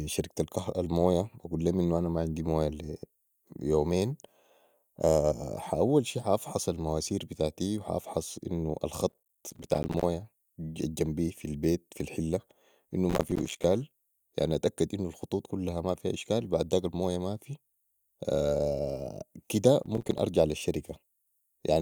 شركه المويه اقوليهم انو أنا ماعندي مويه لي يومين اول شي ح افحص المواسير بتاعتي وح افحظ انو الخط الجنبي في البيت في الحله انو مافيهو اشكال يعني اتاكد انو الخطوط كلها مافيها اشكال بعداك المويه مافي كده ممكن ارجع لي الشركه يعني